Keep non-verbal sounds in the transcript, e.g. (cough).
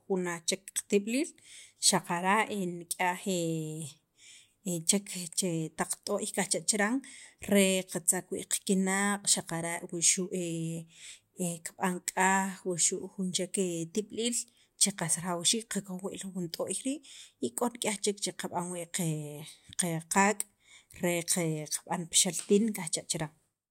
naj chek qatib'iliil, xaqara' (hesitation) nik'yaj (hesitation) chek taq t'o'y kajcha' chiran re qatzaq wii' qkinaq' xaqara' wuxu' (hesitation) kib'an k'aj, wuxu' jun chek tib'iliil che qas rajawxiik qakoj wii' jun t'o'y rii', y k'o nik'ay chek che qab'an wii' qaak' re qe qab'an pi xaltin qajcha' chiran.